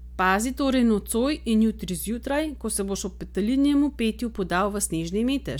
Pazi torej nocoj in jutri zjutraj, ko se boš ob petelinjem petju podal v snežni metež!